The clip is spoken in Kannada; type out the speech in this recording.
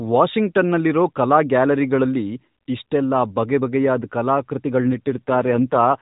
ವಾಷಿಂಗ್ಟನ್ನಲ್ಲಿರೋ ಕಲಾ ಗ್ಯಾಲರಿಗಳಲ್ಲಿ ಇಷ್ಟೆಲ್ಲ ಬಗೆಬಗೆಯಾದ್ ಕಲಾಕೃತಿಗಳ್ನಿಟ್ಟಿರ್ತಾರೆ ಅಂತ